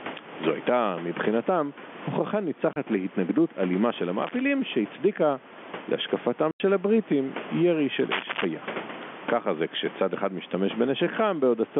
זו הייתה, מבחינתם, הוכחה ניצחת להתנגדות אלימה של המעפילים שהצדיקה, להשקפתם של הבריטים, ירי של אש חיה. ככה זה כשצד אחד משתמש בנשק חם, בעוד הצד